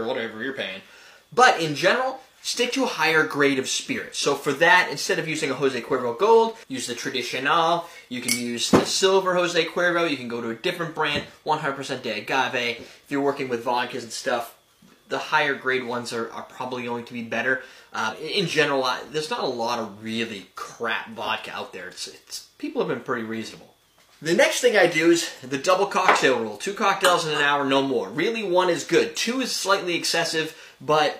whatever you're paying. But in general, Stick to a higher grade of spirit. So for that, instead of using a Jose Cuervo Gold, use the Tradicional. You can use the Silver Jose Cuervo. You can go to a different brand, 100% de agave. If you're working with vodkas and stuff, the higher grade ones are, are probably going to be better. Uh, but in general, there's not a lot of really crap vodka out there. It's, it's People have been pretty reasonable. The next thing I do is the double cocktail rule. Two cocktails in an hour, no more. Really, one is good. Two is slightly excessive, but